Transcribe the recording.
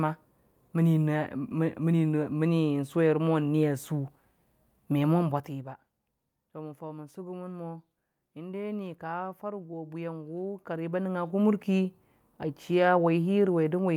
mani mo ni a sʊ me mo bwate mən fau mən sʊgʊmən mən mo in dai ni ka fare go bwiyangu kar ba nəngnga kumur ki a chi a wai hi rə wer dən wai